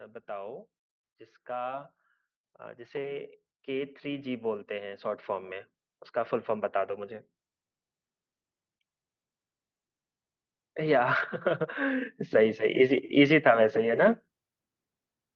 बताओ जिसका अ, जिसे के थ्री जी बोलते हैं शॉर्ट फॉर्म में उसका फुल फॉर्म बता दो मुझे या सही सही इजी इजी था वैसे ये ना